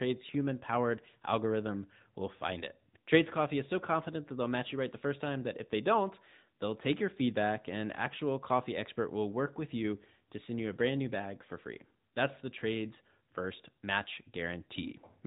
Trade's human powered algorithm will find it. Trade's Coffee is so confident that they'll match you right the first time that if they don't, They'll take your feedback, and Actual Coffee Expert will work with you to send you a brand new bag for free. That's the trade's first match guarantee.